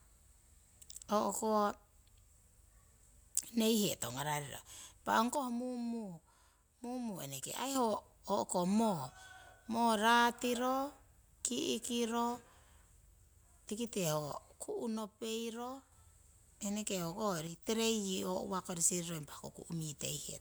neihetong arariro neihetong ho mumu ho moo ratiro tikite ki'kiro, ku' nopeiro eneke hook hoyori terei ho ku' miteiro